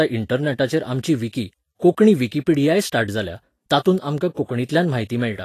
इण्टरनॅटाचेर आमची विकी, कोंकणी विकिपीडियाय स्टार्ट जाल्या, तातूंत आमकां कोंकणींतल्यान म्हायती मेळटा.